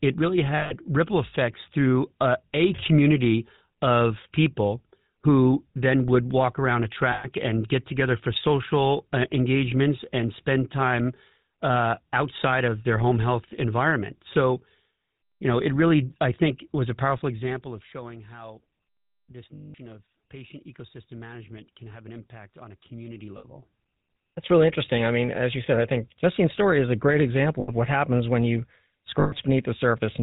it really had ripple effects through uh, a community of people who then would walk around a track and get together for social uh, engagements and spend time uh, outside of their home health environment. So, you know, it really, I think, was a powerful example of showing how this notion of patient ecosystem management can have an impact on a community level. That's really interesting. I mean, as you said, I think Justine's story is a great example of what happens when you scratch beneath the surface and